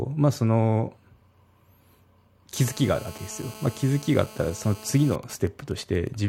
まあその、気づきがあるわけですよ。まあ、気づきがあったら、その次のステップとして、自